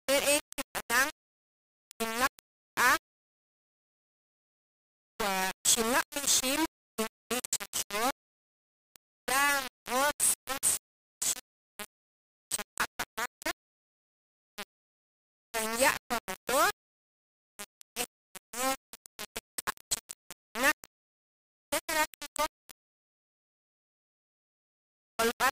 ere'en kinb'anan kinlaq' k'aj wa xinlaq' li ixiim kink'ilij cha xot kinwilan otz otz rik'ilxiik kinb'anan xaq q'anb'ab'aj chek tek'ara' kinya' pi motor kanke'ej pi motor ya kipetek k'aj chek kapanaq tek'ara' kinkoj ni ni k'olb'al